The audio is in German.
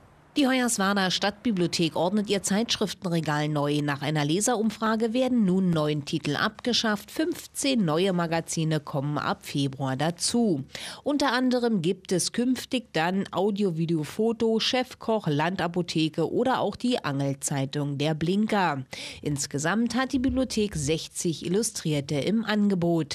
Die Hoyerswerda Stadtbibliothek ordnet ihr Zeitschriftenregal neu. Nach einer Leserumfrage werden nun neun Titel abgeschafft. 15 neue Magazine kommen ab Februar dazu. Unter anderem gibt es künftig dann Audio, Video, Foto, Chefkoch, Landapotheke oder auch die Angelzeitung Der Blinker. Insgesamt hat die Bibliothek 60 Illustrierte im Angebot.